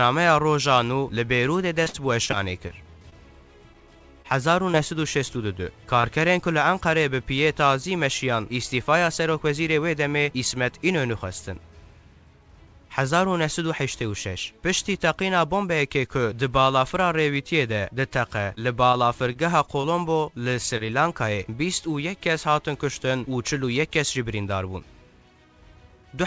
ڕۆژنامەیە ڕۆژان و لە بێرودێ دەست بۆ 1962 کارکەرێن کو لە ئەنقەرێ بە پیە تازی استیفای ئیسیفایا سەرۆکوەزیرێ وێ دەمێ ئیسمەت ئینۆ نوخستن 1986 پشتی تەقینا بۆمبەیەکێک کو د بالافرا ڕێویتیە دە دتەقە لە بالافرگەها کولومبو، ل سریلانکایە 21 کس هاتن کوشتن و کس کس کەسری بریندار بوون.